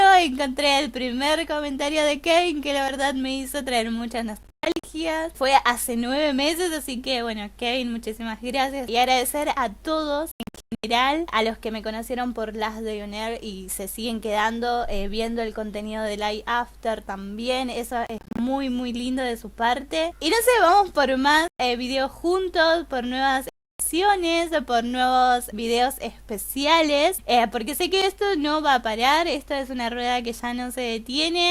encontré el primer comentario de Kevin que la verdad me hizo traer muchas nostalgias Fue hace nueve meses, así que bueno, Kevin, muchísimas gracias. Y agradecer a todos en general, a los que me conocieron por Las de Uner y se siguen quedando eh, viendo el contenido de Live After también. Eso es muy, muy lindo de su parte. Y no sé, vamos por más eh, videos juntos, por nuevas emociones, por nuevos videos especiales eh, porque sé que esto no va a parar, esto es una rueda que ya no se detiene